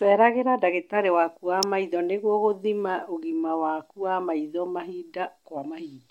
Ceragira ndagĩtarĩ waku wa maitho nĩguo gũthima ũgima waku wa maitho mahinda kwa mahinda